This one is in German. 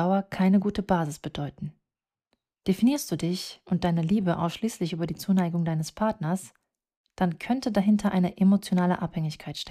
Dauer keine gute Basis bedeuten. Definierst du dich und deine Liebe ausschließlich über die Zuneigung deines Partners, dann könnte dahinter eine emotionale Abhängigkeit